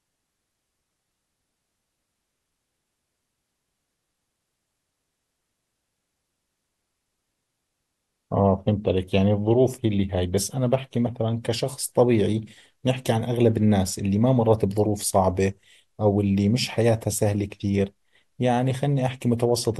آه فهمت عليك يعني الظروف هي اللي هاي بس أنا بحكي مثلا كشخص طبيعي نحكي عن أغلب الناس اللي ما مرت بظروف صعبة أو اللي مش حياتها سهلة كثير يعني خلني أحكي متوسط